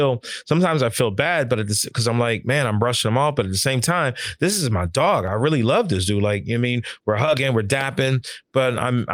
sometimes I feel bad, but because I'm like, man, I'm brushing them off, but at the same time, this is my dog. I really love this dude. Like, you mean we're hugging, we're dapping, but I'm